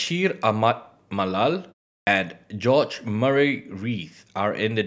Bashir Ahmad Mallal and George Murray Reith are in the